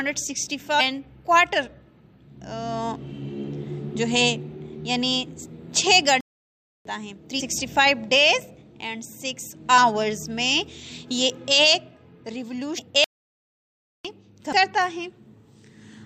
365 and quarter जो है यानी छः लेता है 365 डेज एंड सिक्स आवर्स में ये एक रिवोल्यूशन करता है